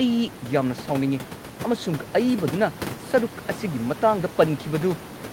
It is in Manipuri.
ꯑꯩ ꯌꯥꯝꯅ ꯁꯥꯎꯅꯤꯡꯉꯤ ꯑꯃꯁꯨꯡ ꯑꯏꯕꯗꯨꯅ ꯁꯔꯨꯛ ꯑꯁꯤꯒꯤ ꯃꯇꯥꯡꯗ ꯄꯟꯈꯤꯕꯗꯨ